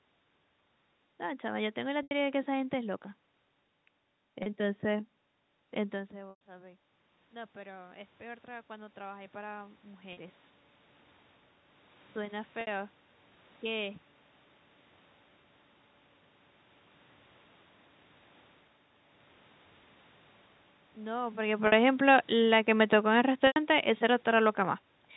No, chava, yo tengo la teoría de que esa gente es loca. Entonces, entonces vos sabéis. No, pero es peor tra- cuando trabajáis para mujeres. Suena feo. ¿Qué? No, porque por ejemplo, la que me tocó en el restaurante, esa era otra loca más.